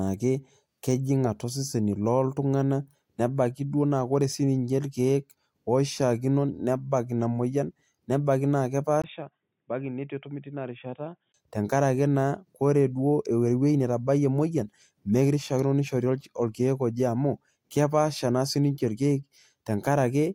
naa kejing atua seseni looltungana, nebaiki duo naa ore siii ninche irkeek oishaakino nebak ina moyian, nebaiki naa kepaasha, ebaiki naa keitu etumi teiina rishata. tenkaraki naa ore duo ewueji neitu ebaiki ina moyiian neeku kishaakino nishori irkeek amu kepaasha naa sii ninche irkeek, tenkaraki